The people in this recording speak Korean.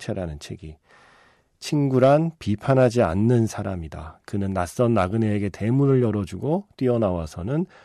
성체라는 책이. 친구란 비판하지 않는 사람이다. 그는 낯선 나그네에게 대문을 열어주고 뛰어나와서는